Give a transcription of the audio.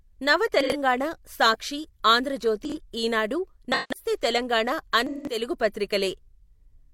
నవ తెలంగాణ, సాక్షి, ఆంధ్రజ్యోతి, ఈనాడు, నమస్తే తెలంగాణ అన్నీ తెలుగు పత్రికలే.